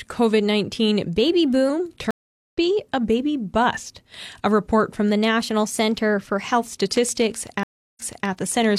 COVID 19 baby boom turned be a baby bust. A report from the National Center for Health Statistics at the Centers